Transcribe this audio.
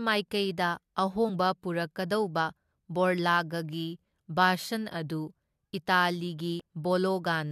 ꯃꯥꯏꯀꯩꯗ ꯑꯍꯣꯡꯕ ꯄꯨꯔꯛꯀꯗꯧꯕ ꯕꯣꯔꯂꯥꯒꯒꯤ ꯚꯥꯁꯟ ꯑꯗꯨ ꯏꯇꯥꯂꯤꯒꯤ ꯕꯣꯂꯣꯒꯅ